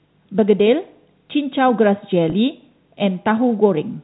begedil Chin Chow Grass Jelly and Tauhu Goreng